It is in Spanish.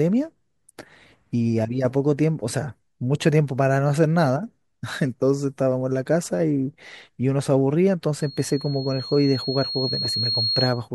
pandemia y había poco tiempo, o sea, mucho tiempo para no hacer nada. Entonces estábamos en la casa y, y uno se aburría, entonces empecé como con el hobby de jugar juegos de mesa y me compraba juegos